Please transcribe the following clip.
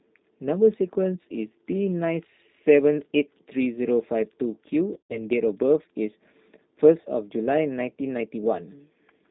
Number Sequence is T nine seven eight three zero five two Q and date of birth is fist of July nineteen ninety one